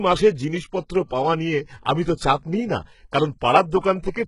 মাসের জিনিসপত্র পাওয়া নিয়ে আমি তো চাপ নিই না কারণ পাড়ার দোকান থেকে